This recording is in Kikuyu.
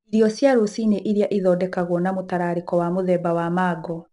Irio cia rũcinĩ nĩ iria ithondekagwo na mũtararĩko wa mũthemba wa mango.